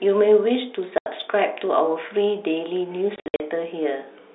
you may wish to subscribe to our free daily newsletter here